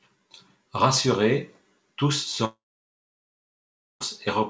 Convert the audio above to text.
Rassurés, tous se l'ours et